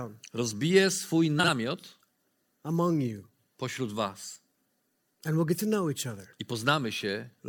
Rozbiję swój namiot among you, pośród was and we'll get to know each other. i poznamy się And